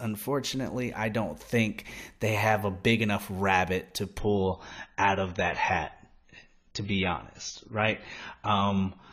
unfortunately, I don't think they have a big enough rabbit to pull out of that hat, to be honest, right? Um,